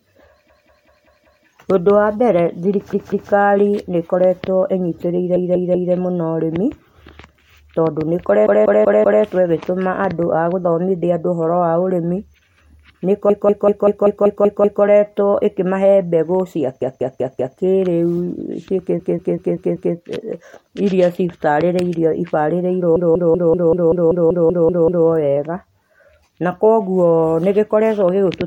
Ũndũ wa mbere thirikari nĩ ĩkoretwo ĩ nyĩtĩrĩire mũno arĩmi, tondũ nĩ ĩkoretwo ĩgĩtũma andũ agũthomithia andũ ũhoro wa ũrĩmi, nĩ ĩkoretwo ĩkĩmahe mbegũ cia kĩ rĩũ, ĩrĩa cita citĩrĩirirwo wega, na kũogũo nĩ ĩgĩkoretwo